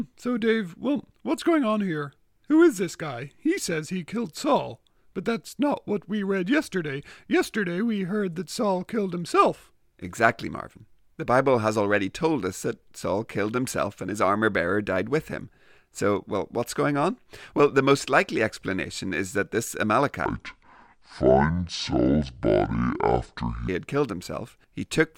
so, Dave, well, what's going on here? Who is this guy? He says he killed Saul, but that's not what we read yesterday. Yesterday we heard that Saul killed himself. Exactly, Marvin. The Bible has already told us that Saul killed himself and his armor bearer died with him. So, well, what's going on? Well, the most likely explanation is that this Amalekite found Saul's body after he had killed himself. He took